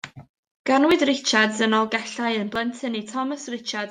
Ganwyd Richards yn Nolgellau yn blentyn i Thomas Richards,